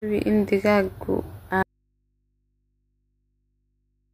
Hubi in digaagga digaaggu